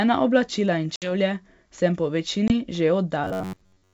oblačila in čevlje sem po večini že oddala.